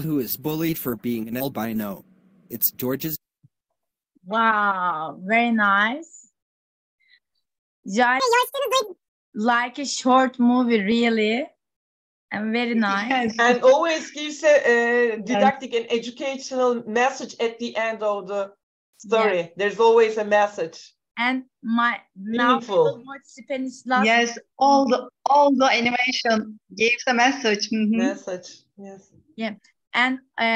who is bullied for being an albino. It's Georgia's. Wow, very nice. Jale, your students do it like a short movie, really and very nice. Yes. And always gives uh, a, a didactic and educational message at the end of the story. Yeah. There's always a message. And my Meaningful. now Spanish last. Yes, all the all the animation gives a message. Mm -hmm. Message. Yes. Yeah. And